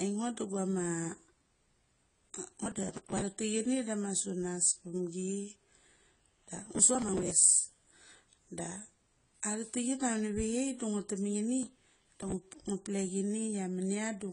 Ia ngo do guama ngo gua chete. Chini dama sunas pemgi da ngu su ama chuthoes. Da acetekchini avenivchai de ngu tek na ngini da ngu plek chin chia mania de